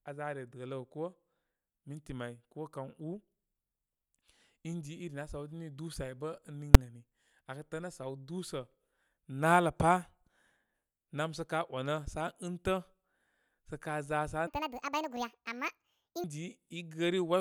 aa za aren dələgə koo. Minti may koo kən ū. ingin irin aa sawdini dūsə ay bə ən niŋ ani. Akə tāā ən aa saw dusə nal lə pā. Nam sə kā onə sə an ɨnə' sə ka za sə an tə'ə' də aa bəynə'gūr ya? Ama ɨngi i gəri